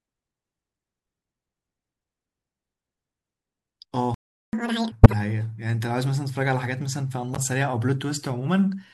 اه اه ده حقيقة ده حقيقة يعني انت لو عايز مثلا تتفرج على حاجات مثلا في انماط سريعة او بلوت تويست عموما